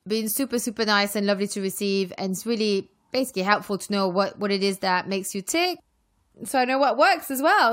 been super super nice and lovely to receive and it's really basically helpful to know what what it is that makes you tick so i know what works as well